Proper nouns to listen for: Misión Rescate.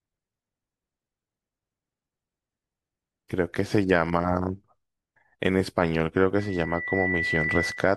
Creo que se llama, en español creo que se llama como Misión Rescate.